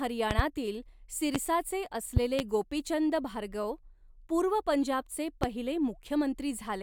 हरियाणातील सिरसाचे असलेले गोपीचंद भार्गव, पूर्व पंजाबचे पहिले मुख्यमंत्री झाले.